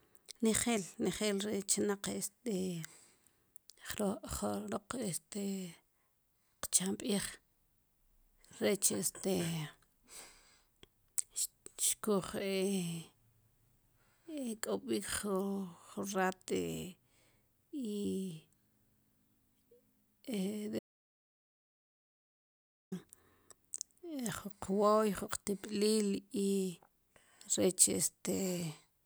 nejeel nejeel rech este qchamb'eej rech este xkujeek'obik jun raat i de jun qwoy i jun qtib'liil i rech este.